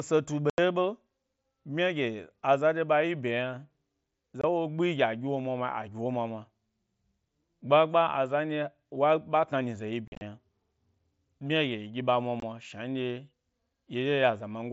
se tu ɓe ye ɓe bmya gye aza ɓa dye ɓa yi e bye yna, za wo gbi gi a giwo mwamwa gbagba azan dye wa, ɓa kna nyize yi bye yna bmya gye yi gi ɓa mwa mwa, shna nɗye ya azamango